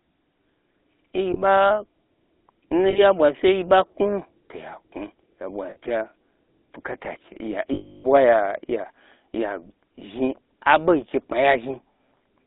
yiɓan ya ɓwa fyew n yi ɓa knwunu to ya knwu ya ɓwa ya biya bukata n chei e ɓwa ya zhni aɓo n yichei pma ya zhni